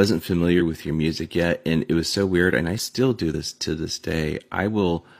wasn't familiar with your music yet, and it was so weird. And I still do this to this day. I will